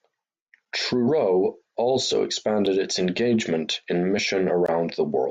Truro also expanded its engagement in mission around the world.